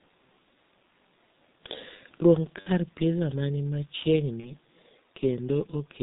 Luong kar pizza man machiegni kendo